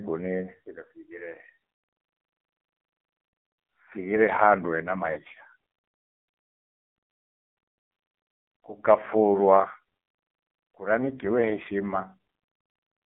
kunii findo figheree. Fighire handu ena maisha. Ukafurwa kuramikiwa he heshima